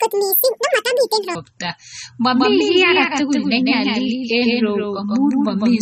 kot miising' nematamite ropta mami ki agetugul nenyalil en rou amu mami